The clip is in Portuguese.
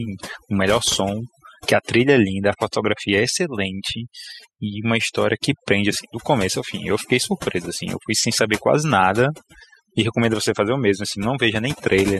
assim, o melhor som, que a trilha é linda, a fotografia é excelente e uma história que prende, assim, do começo ao fim. Eu fiquei surpreso, assim, eu fui sem saber quase nada e recomendo você fazer o mesmo, assim, não veja nem trailer,